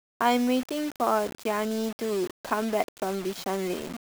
I am waiting for a Gianni to come back from Bishan Lane